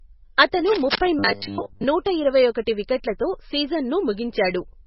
అతను ముప్పై మ్యాచ్ల్లో నూట ఇరవైఒకటి వికెట్లతో సీజన్ను ముగించాడు.